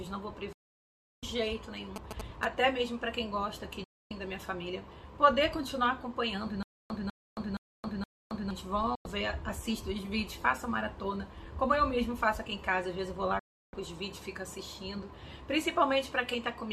não vou privar jeito nenhum. Até mesmo para quem gosta aqui mim, da minha família, poder continuar acompanhando, não? gente, vão ver, assistam os vídeos, façam maratona. Como eu mesmo faço aqui em casa, às vezes eu vou lá, os vídeos, fico assistindo. Principalmente para quem tá comigo